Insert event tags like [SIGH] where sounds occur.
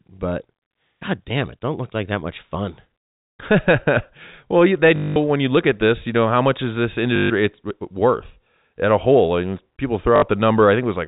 but god damn it, don't look like that much fun. [LAUGHS] well, they when you look at this, you know how much is this industry it's worth at a whole. And people throw out the number. I think it was like